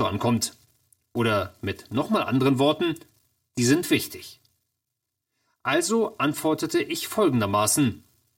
ankommt. Oder mit nochmal anderen Worten, die sind wichtig. Also antwortete ich folgendermaßen